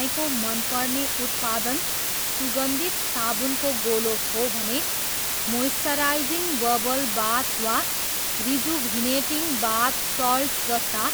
मन पर्ने उत्पादन सुगन्धित साबुनको गोलो हो भने मोइस्चराइजिङ बबल बाथ वा रिजुभिनेटिङ बाथ सल्ट्स जस्ता